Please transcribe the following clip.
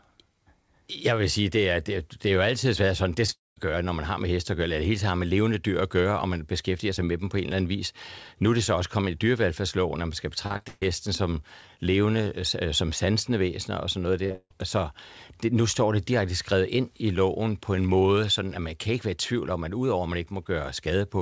Jeg vil sige, det er, det, det er jo altid svært sådan, det skal gøre, når man har med heste at gøre, eller det hele taget har med levende dyr at gøre, og man beskæftiger sig med dem på en eller anden vis. Nu er det så også kommet i dyrevelfærdsloven, at man skal betragte hesten som levende, øh, øh, som sansende væsener og sådan noget der. Så det, nu står det direkte skrevet ind i loven på en måde, sådan at man kan ikke være i tvivl om, at udover at man ikke må gøre skade på